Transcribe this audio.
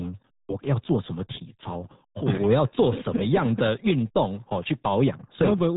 听，我要做什么体操？或我要做什么样的运动？哦，去保养。”所以会不会